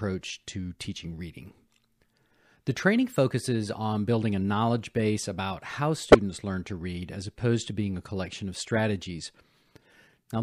approach to teaching reading. The training focuses on building a knowledge base about how students learn to read as opposed to being a collection of strategies. Now,